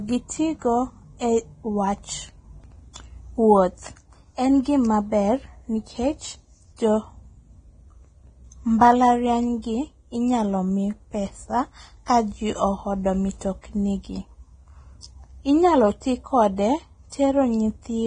giti go e wach wuoth. E gima ber nikech jo mbalariany gi inyalo mi pesa kaji ohodo mitokni gi. Inyalo ti kode tero nyithi